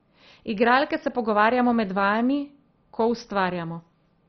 Igralke se pogovarjamo med vajami, ko ustvarjamo.